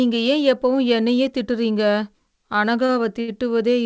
நீங்க ஏன் எப்பவும் என்னையே திட்டுறீங்க, அணுகாவை திட்டுவதே